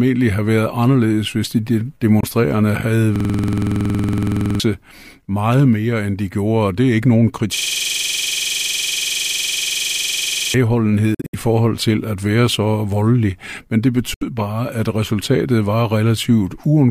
formentlig have været anderledes, hvis de demonstrerende havde satse meget mere, end de gjorde, og det er ikke nogen kritik tilbageholdenhed i forhold til at være så voldelig, men det betød bare, at resultatet var relativt